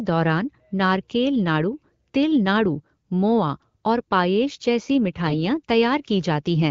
दौरान नारकेल नाड़ू, तिल नाड़ू, मोआ और पायेश जैसी मिठाइयाँ तैयार की जाती हैं।